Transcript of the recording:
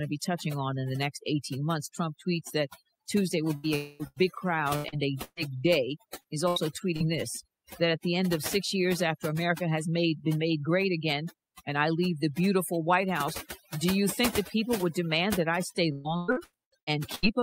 to be touching on in the next 18 months. Trump tweets that Tuesday will be quote, big crowd and a big day. He's also tweeting this that at the end of six years after America has made, been made great again, and I leave the beautiful White House, do you think the people would demand that I stay longer and keep